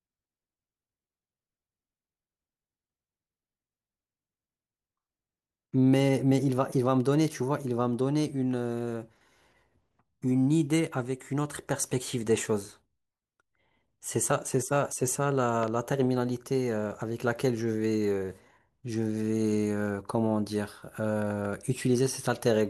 Mais, mais il va, il va me donner, tu vois, il va me donner une, euh, une idée avec une autre perspective des choses. C'est ça, c'est ça, c'est ça la, la terminalité euh, avec laquelle je vais, euh, je vais euh, comment dire, euh, utiliser cet alter